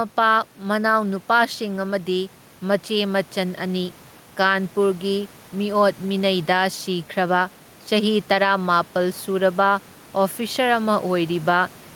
ꯃꯄꯥ, ꯃꯅꯥꯎ ꯅꯨꯄꯥꯁꯤꯡ ꯑꯃꯗꯤ ꯃꯆꯦ ꯃꯆꯟ ꯑꯅꯤ ꯀꯥꯟꯄꯨꯔꯒꯤ ꯃꯤꯑꯣꯠ ꯃꯤꯅꯩꯗ ꯁꯤꯈ꯭ꯔꯕ ꯆꯍꯤ ꯇꯔꯥꯃꯥꯄꯜ ꯁꯨꯔꯕ ꯑꯣꯐꯤꯁꯔ ꯑꯃ ꯑꯣꯏꯔꯤꯕ